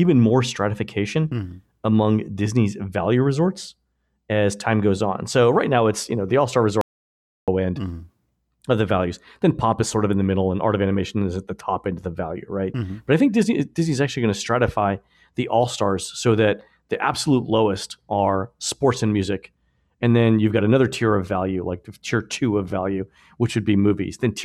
even more stratification mm-hmm. among Disney's value resorts as time goes on. So right now it's, you know, the All-Star resorts low end. Mm-hmm of the values. Then pop is sort of in the middle, and art of animation is at the top end of the value, right? Mm-hmm. But I think Disney Disney's actually going to stratify the all stars so that the absolute lowest are sports and music, and then you've got another tier of value, like tier two of value, which would be movies. Then tier